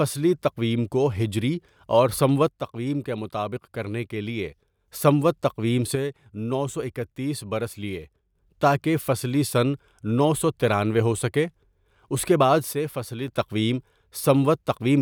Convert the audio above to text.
فصلی تقویم کو ہجری اور سنوت تقویم کے مطابق کرنے کے لیے سنوت تقویم سے نو سو ایکاتیس برس لیے تاکہ فصلی سنہ نو سو ترانوے ہو سکے اس کے بعد سے فصلی تقویم سنوت تقویم